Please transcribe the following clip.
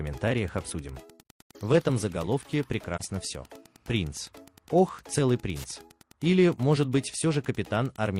комментариях, обсудим. В этом заголовке прекрасно все. Принц. Ох, целый принц. Или, может быть, все же капитан